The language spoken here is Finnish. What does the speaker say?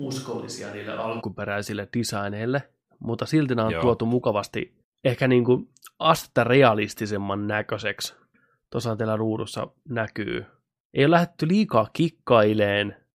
uskollisia niille alkuperäisille designeille, mutta silti nämä on Joo. tuotu mukavasti ehkä niin kuin astetta realistisemman näköiseksi. Tuossa teillä ruudussa näkyy. Ei ole lähdetty liikaa kikkaileen